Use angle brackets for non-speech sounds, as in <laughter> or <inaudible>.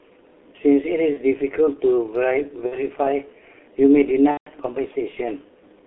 since it is difficult to <unintelligible> verify you may denied compensation